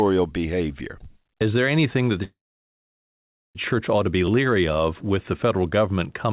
behavior. Is there anything that the church ought to be leery of with the federal government coming